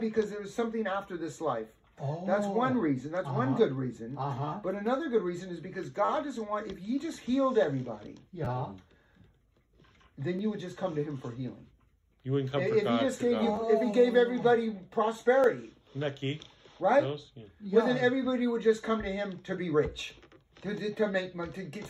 Because there was something after this life. That's oh. one reason. That's uh-huh. one good reason. Uh-huh. But another good reason is because God doesn't want, if He just healed everybody, yeah, then you would just come to Him for healing. You wouldn't come if, for if God. He just gave You, if He gave everybody prosperity, that key, right? yeah. Well, then everybody would just come to Him to be rich, to, to make money, to get